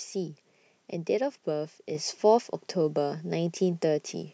C and Date of birth IS Fourth October nineteen thirty